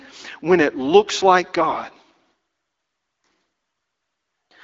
when it looks like God.